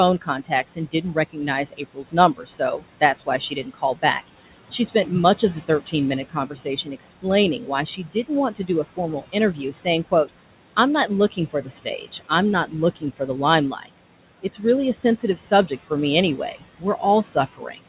phone contacts and didn't recognize April's number, so that's why she didn't call back. She spent much of the 13 minute conversation explaining why she didn't want to do a formal interview, saying, quote, I'm not looking for the stage. I'm not looking for the limelight. It's really a sensitive subject for me anyway. We're all suffering.